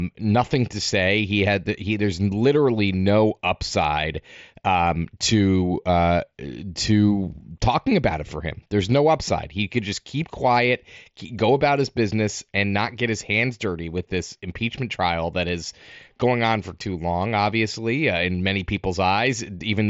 nothing to say. He had the, he. There's literally no upside um, to uh, to talking about it for him. There's no upside. He could just keep quiet, keep, go about his business, and not get his hands dirty with this impeachment trial that is going on for too long. Obviously, uh, in many people's eyes, even